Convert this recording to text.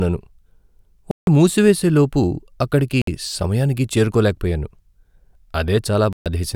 మూసివేసే లోపు అక్కడికి సమయానికి చేరుకోలేకపోయాను. అదే చాలా బాధేసింది.